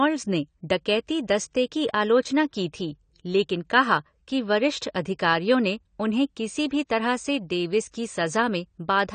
ने डकैती दस्ते की आलोचना की थी, लेकिन कहा कि वरिष्ठ अधिकारियों ने उन्हें किसी भी तरह से डेविस की सजा में बाधा